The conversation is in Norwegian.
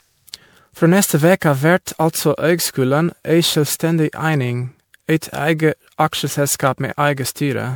Frå neste veke av vert altså høgskulen ei sjølvstendig eining, eit eige aksjeselskap med eige styre.